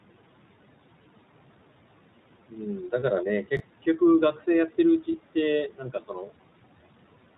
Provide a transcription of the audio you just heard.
うん、だからね、結局学生やってるうちって、なんかその、